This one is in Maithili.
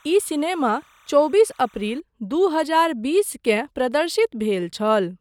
ई सिनेमा चौबीस अप्रिल दू हजार बीसकेँ प्रदर्शित भेल छल।